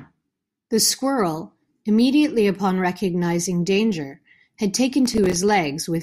The squirrel, immediately upon recognizing danger, had taken to his legs